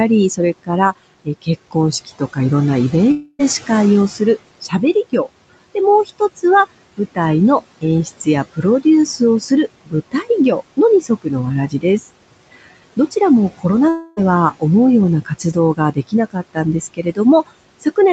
りそれから、結婚式とかいろんなイベで司会をするしゃべり業でもう一つは舞台の演出やプロデュースをする舞台業の二足のわらじですどちらもコロナは思うような活動ができなかったんですけれども、昨年